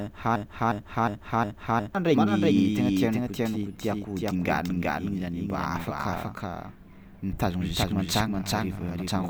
maraindraigny tegna tianako ti- tiàko dinganigny igny zany mba afaka mitazogno juska mantsagna, hariva mantsagna